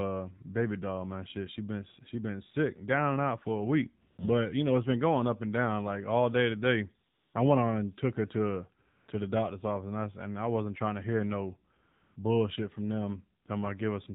uh baby doll, my Shit, she been she been sick, down and out for a week. Mm. But you know, it's been going up and down like all day today. I went on and took her to to the doctor's office, and I and I wasn't trying to hear no bullshit from them. Talking about give her some